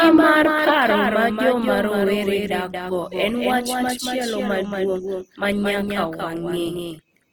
ngima mar paro ma joma rowere dakgo en wach machielo maduong’ ma nyaka wang’e.